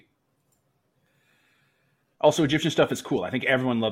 Also, Egyptian stuff is cool. I think everyone loves